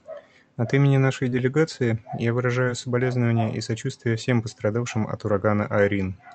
От имени нашей делегации я выражаю соболезнование и сочувствие всем пострадавшим от урагана «Айрин».